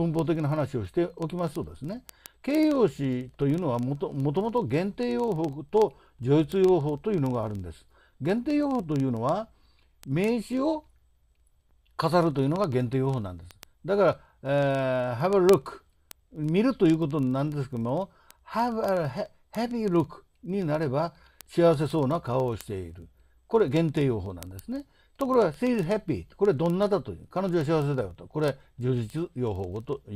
文法的な話をしておきますとですね、形容詞というのはもともと限定用法と助一用法というのがあるんです。限定用法というのは、名詞を飾るというのが限定用法なんです。だから、えー、have a look 見るということなんですけども、have a heavy look になれば幸せそうな顔をしている。これ限定用法なんですね。ところが、she s happy。これどんなだという。彼女は幸せだよと。これ充実用法語と言